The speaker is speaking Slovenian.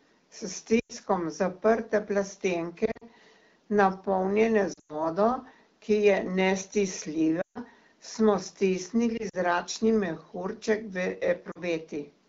S stiskom zaprte plastenke, napolnjene z vodo, ki je nestisljiva, smo stisnili zračni mehurček v epruveti.